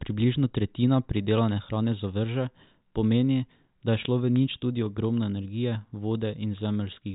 približno tretjina pridelane hrane zavrže, pomeni, da je šlo v nič tudi ogromno energije, vode in zemeljskih